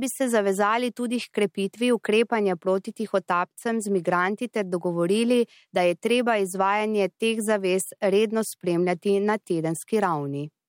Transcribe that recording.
bi se zavezali tudi h krepitvi ukrepanja proti tihotapcem z migranti ter dogovorili, da je treba izvajanje teh zavez redno spremljati na tedenski ravni.